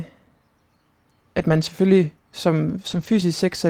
at man selvfølgelig som, som fysisk sexsælger